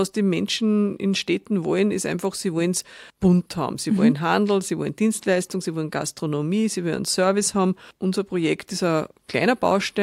was die Menschen in Städten wollen, ist einfach, sie wollen es bunt haben. Sie mhm. wollen Handel, sie wollen Dienstleistung, sie wollen Gastronomie, sie wollen Service haben. Unser Projekt ist ein kleiner Baustein